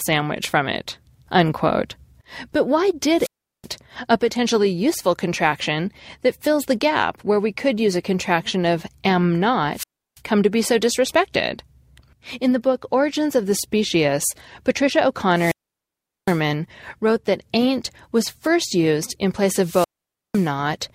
sandwich from it. Unquote. But why did a potentially useful contraction that fills the gap where we could use a contraction of am not, come to be so disrespected? In the book Origins of the Specious, Patricia O'Connor Kellerman wrote that ain't was first used in place not